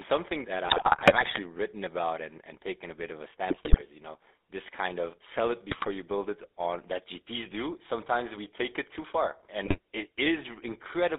something that uh, I've actually written about and, and taken a bit of a stance there is, you know, this kind of sell it before you build it on that GPs do. Sometimes we take it too far and it is incredibly